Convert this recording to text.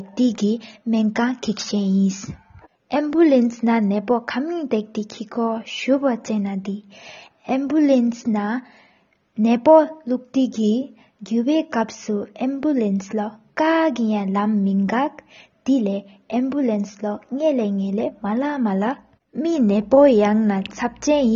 དཀིཏི་ གི་ ཀིག་ ཤ་ ཨིན། ཨམ་བེུ་ལནས་ ན་ ན་པོ་ ཀམི་ དཀིཏི་ ཁརཁ་ ཐོའོ། སུ་བ་ ཆེ་ ན་ དི་ ཨམ་བེུ་ལནས་ ན་ ནེ་ ཕོ་ ལུཀ་ཏེ་ གི། གུ་ཝོའི་ ཀབ་ སོ་ ཨམ་བེུ་ལནས་ ལོ་ ཀ་ གི་ ཡ་ ལམ། མེང་པ་ཀ་ དི་ལེ་ ཨམ་བེུ་ལནས་ ལོ་ མིན་པ། མ་ལ་ མ་ལ་ མེ་ ན་པོ་ ཡང་ ན། ཆབ་ཆེན་